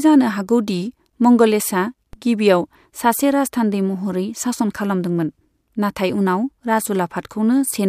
जानो हागौ दि मंगलेशआ गिबियाव सासे राजथान्दै महरै सासन खालामदोंमोन, नाथाय उनाव राजउलाफादखौनो सेनो